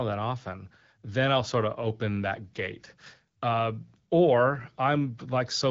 that often, then I'll sort of open that gate. Uh, or I'm like so